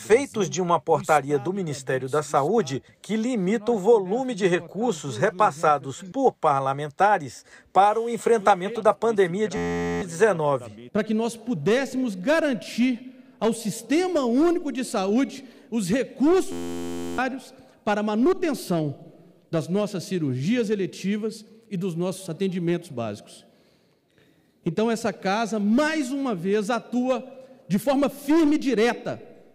efeitos de uma portaria do Ministério da Saúde que limita o volume de recursos repassados por parlamentares para o enfrentamento da pandemia de Covid-19. Para que nós pudéssemos garantir ao Sistema Único de Saúde os recursos necessários para a manutenção das nossas cirurgias eletivas e dos nossos atendimentos básicos. Então, essa casa, mais uma vez, atua de forma firme e direta